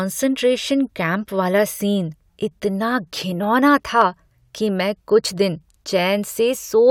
concentration camp वाला scene इतना घिनौना था कि मैं कुछ दिन चैन से सो